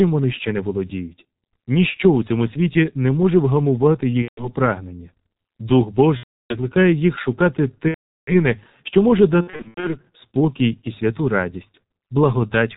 вони ще не володіють. Ніщо у цьому світі не може вгамувати їхнього прагнення. Дух Божий закликає їх шукати те єдине, що може дати мир, спокій і святу радість благодать